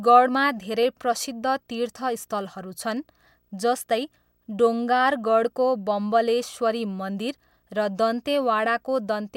धेरै प्रसिद्ध तीर्थस्थलहरू छन्, जस्तै डोङ्गारगढको बम्बलेश्वरी मन्दिर र दान्तेवाडाको